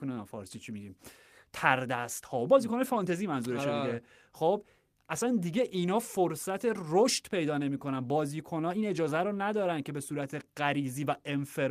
اون فارسی چی میگیم تردست ها بازیکن فانتزی منظورش آره، آره. دیگه خب اصلا دیگه اینا فرصت رشد پیدا نمیکنن بازیکن ها این اجازه رو ندارن که به صورت غریزی و انفرادی